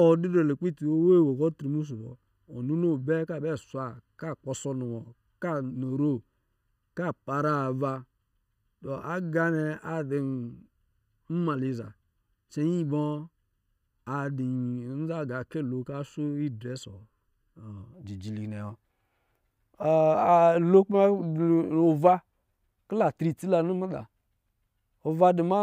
ɔ didrɛ lukpɛ itri wevve kɔ̄ ɔ tri musu bɔ wɔ ninoo bɛ kɔ̄ bɛ swa ka kpɔsɔ niwɔ ka nɔro, ka para ava, gā a dɔ̄ nmaliza cɛnyi bɔ? Adɔ̄ nza agakɛ lo kɔ̄ a so i drɛ ɔsɔ̄ jijili nnɛ wa. a lo kuma dɔ ova kɔ̄ la tri itsi la ni mada, ova dɔ̄ ma